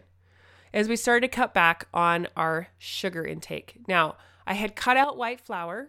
is we started to cut back on our sugar intake. Now, I had cut out white flour,